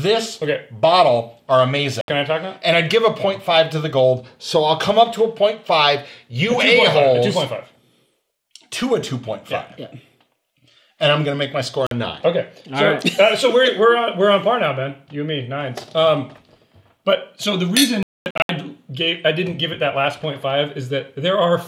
this okay. bottle are amazing. Can I talk now? And I'd give a 0.5 to the gold, so I'll come up to a 0.5. You a 2.5. To a 2.5. Yeah. yeah. And I'm going to make my score a 9. Okay. All so, right. uh, so we're, we're, on, we're on par now, Ben. You and me, nines. Um, but so the reason that I gave I didn't give it that last 0.5 is that there are